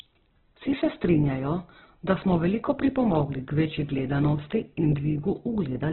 Vsi se strinjajo, da smo veliko pripomogli k večji gledanosti in dvigu ugleda